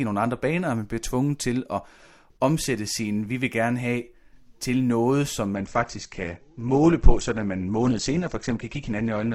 i nogle andre baner, og man bliver tvunget til at omsætte sin, vi vil gerne have, til noget, som man faktisk kan måle på, så at man en måned senere for eksempel kan kigge hinanden i øjnene